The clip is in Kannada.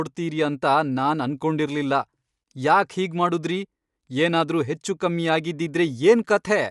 ಕೊಡ್ತೀರಿ ಅಂತ ನಾನ್ ಅನ್ಕೊಂಡಿರ್ಲಿಲ್ಲ, ಯಾಕ್ ಹೀಗ್ ಮಾಡುದ್ರಿ? ಏನಾದ್ರೂ ಹೆಚ್ಚೂಕಮ್ಮಿ ಆಗಿದ್ದಿದ್ರೆ ಏನ್ ಕಥೆ!